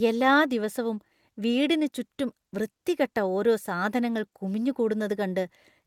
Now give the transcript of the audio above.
എല്ലാ ദിവസവും വീടിന് ചുറ്റും വൃത്തികെട്ട ഓരോ സാധനങ്ങൾ കുമിഞ്ഞുകൂടുന്നത് കണ്ട്